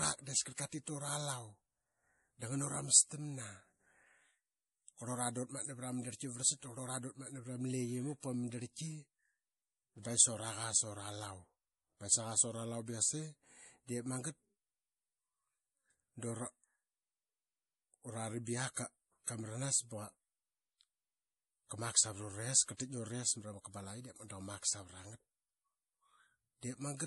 urale dii askarl katit tura alau da ngana ura mastamna. Qurl ura da uratmatna vra ma madrlki ba varlsat da uratakmat nama leyi muk pa ma mandarlki. Baing sa qa ura alau baing sa qa ura alau ba yse diip magat da ura ba qak mra nas ba qa mak savra ura res. Karl tik na ura res sa mrama kabalayi diip magat da qa maksavra ngat. Diip magat